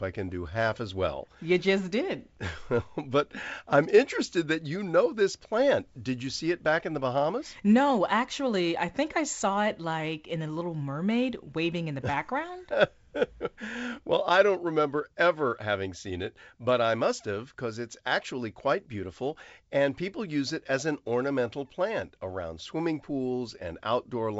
I can do half as well. You just did. but I'm interested that you know this plant. Did you see it back in the Bahamas? No, actually, I think I saw it like in The Little Mermaid waving in the background. well, I don't remember ever having seen it, but I must have because it's actually quite beautiful, and people use it as an ornamental plant around swimming pools and outdoor